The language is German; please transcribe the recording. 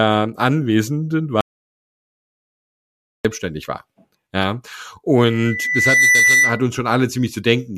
der Anwesenden war selbstständig war. Ja. Und das hat mich dann schon, hat uns schon alle ziemlich zu denken